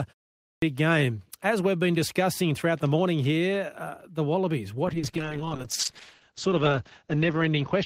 the big game. As we've been discussing throughout the morning here, uh, the Wallabies, what is going on? It's sort of a, a never ending question,